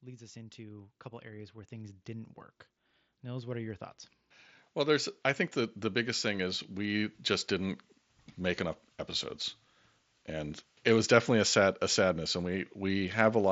leads us into a couple areas where things didn't work. Nils, what are your thoughts? Well, there's, I think the, the biggest thing is we just didn't make enough episodes. And it was definitely a sad a sadness and we we have a lot